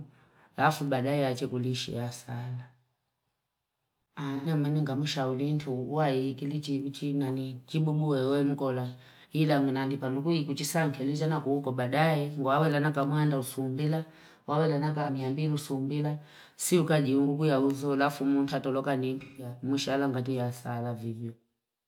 alafu badaae aache kulishia sana. Ana maana ngamshauli mtu nguwaii ngini chinu ching'ani chibubu wewe mkola ila mnalipa mbui ichisanki keweizana huko baadae wawela na kamwana usumbile wawena miambiliusumbile sio kaji ukiya uzuni alafu nkatolola nimpia mwishala nkatia hasara vivi